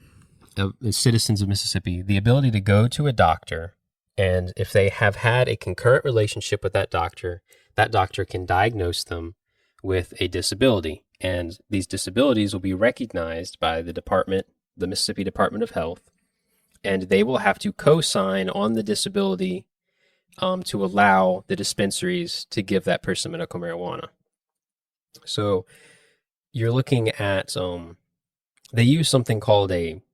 uh, citizens of Mississippi, the ability to go to a doctor, and if they have had a concurrent relationship with that doctor, that doctor can diagnose them with a disability, and these disabilities will be recognized by the department, the Mississippi Department of Health, and they will have to co-sign on the disability um, to allow the dispensaries to give that person medical marijuana. So you're looking at um, they use something called a